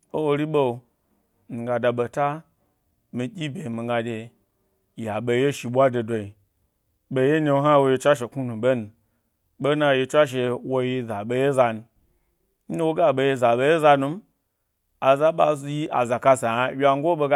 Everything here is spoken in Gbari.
Ewori ɓe, nga da ɓeta mi ɗyi bye mi gna ɗye ya ɓe ye shi ɓw de doei, ɓeye nɗye wo hna wo tswashe knunu ɓen ɓena yi tswashe woyi za ɓe ye zan, nɗye wo ga ɓe yi za ɓe ye zan, nɗye wo ga ɓe yi za ɓe zan nɗye wo ga ɓe yi za ɓe ye za za num aza ɓa yi-aza kasa yna wyango ɓega